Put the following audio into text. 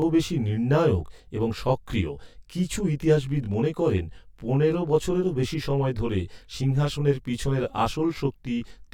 বেশি নির্ণায়ক এবং সক্রিয়, কিছু ইতিহাসবিদ মনে করেন পনের বছরেরও বেশি সময় ধরে সিংহাসনের পিছনের আসল শক্তি